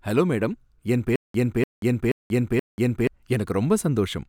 Hello madam, என் பேரு எனக்கு ரொம்ப சந்தோஷம்.